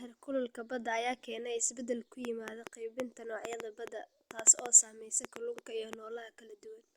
heerkulka badda ayaa keenaya isbeddel ku yimaada qaybinta noocyada badda, taas oo saamaysa kalluunka iyo noolaha kala duwan.